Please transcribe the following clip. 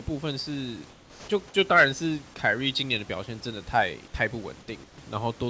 部分是。就就当然是凯瑞今年的表现真的太太不稳定了，然后多